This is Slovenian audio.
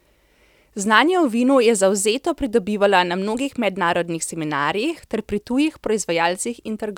Znanje o vinu je zavzeto pridobivala na mnogih mednarodnih seminarjih ter pri tujih proizvajalcih in